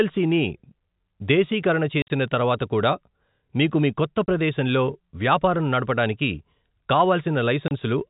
L C ని దేశీకరణ చేసిన తరువాత కూడా మీకు మీ కొత్త ప్రదేశంలో వ్యాపారం నడపటానికి కావాల్సిన లైసెన్సులు